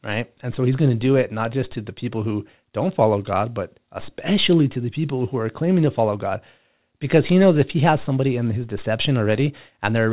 right? And so he's going to do it not just to the people who don't follow God, but especially to the people who are claiming to follow God, because he knows if he has somebody in his deception already and they're